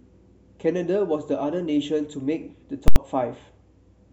Canada was the other nation to make the top five